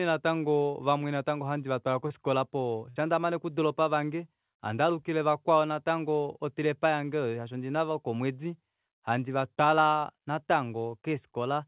nee vamwe natanango handi vatwalwa kofikola poo shandamane okudoropa vange handaalukile vakwao natango otrepa yange oyo shaashi ondina vokomwedi handi vatwala natango keefikola